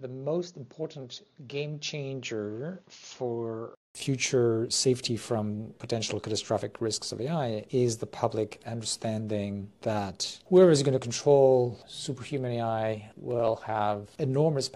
the most important game changer for future safety from potential catastrophic risks of AI is the public understanding that whoever is going to control superhuman AI will have enormous